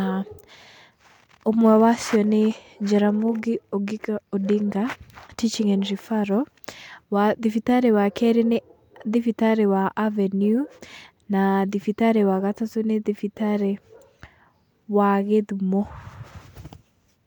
ũmwe wa cio nĩ jaramogi oginga odinga teaching and referral, thibitari wa kerĩ nĩ thibitarĩ wa Avenue, na thibitari wa gatatu nĩ thibitari wa gĩthũmo.